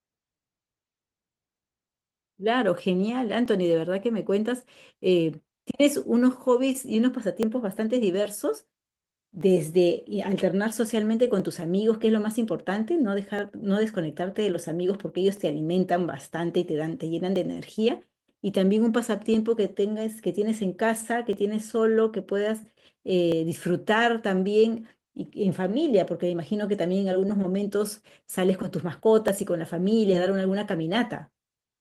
Claro, genial, Anthony, de verdad que me cuentas. eh, tienes unos hobbies y unos pasatiempos bastante diversos desde y alternar socialmente con tus amigos, que es lo más importante, no dejar, no desconectarte de los amigos porque ellos te alimentan bastante y te dan, te llenan de energía. Y también un pasatiempo que tengas, que tienes en casa, que tienes solo, que puedas eh, disfrutar también y- y en familia, porque me imagino que también en algunos momentos sales con tus mascotas y con la familia, a dar una- alguna caminata.